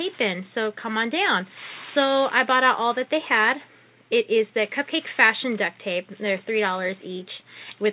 tape in, so come on down. So I bought out all that they had. It is the Cupcake Fashion duct tape. They're three dollars each with